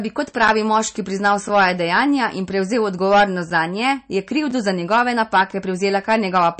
bi kot pravi moški priznal svoja dejanja in prevzel odgovornost zanje, je krivdo za njegove napake prevzela kar njegova